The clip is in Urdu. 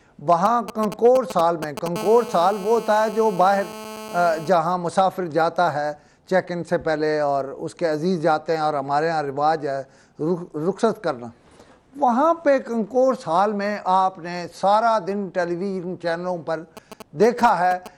وہاں کنکور سال میں کنکور سال وہ ہوتا ہے جو باہر جہاں مسافر جاتا ہے چیک ان سے پہلے اور اس کے عزیز جاتے ہیں اور ہمارے ہاں رواج ہے رخصت کرنا وہاں پہ کنکور سال میں آپ نے سارا دن ٹیلی ویژن چینلوں پر دیکھا ہے